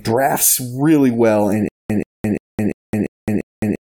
drafts really well and,